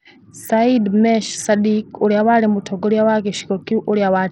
Saidi Mech Sadiki ũrĩa warĩ mũtongoria wa gĩcigo kĩu ũrĩa